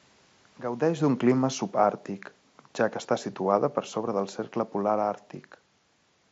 Gaudeix d'un clima subàrtic, ja que està situada per sobre del cercle polar àrtic.